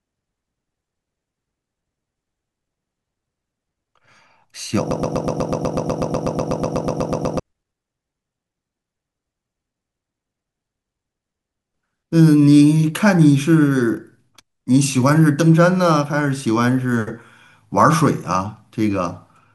小嗯，你看你是你喜欢是登山呢，还是喜欢是玩儿水啊？这个，